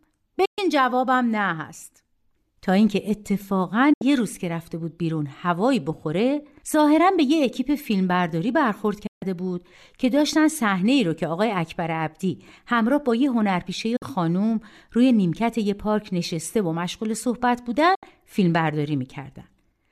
بگین جوابم نه هست. تا اینکه اتفاقا یه روز که رفته بود بیرون هوایی بخوره ظاهرا به یه اکیپ فیلمبرداری برخورد کرده بود که داشتن صحنه ای رو که آقای اکبر عبدی همراه با یه هنرپیشه خانوم روی نیمکت یه پارک نشسته و مشغول صحبت بودن فیلمبرداری میکردن